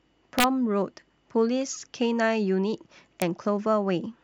Prome Road Police K nine Unit and Clover Way